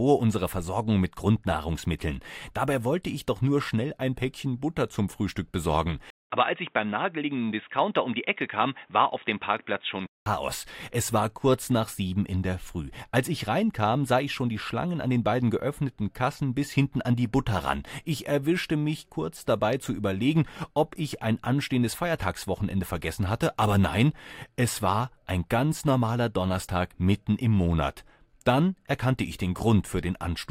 unsere Versorgung mit Grundnahrungsmitteln. Dabei wollte ich doch nur schnell ein Päckchen Butter zum Frühstück besorgen. Aber als ich beim nahegelegenen Discounter um die Ecke kam, war auf dem Parkplatz schon Chaos. Es war kurz nach sieben in der Früh. Als ich reinkam, sah ich schon die Schlangen an den beiden geöffneten Kassen bis hinten an die Butter ran. Ich erwischte mich kurz dabei zu überlegen, ob ich ein anstehendes Feiertagswochenende vergessen hatte, aber nein, es war ein ganz normaler Donnerstag mitten im Monat dann erkannte ich den Grund für den Ansturm.